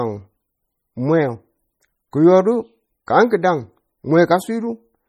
mwe ki̱yodu kan ki̱dan mwe ka swidu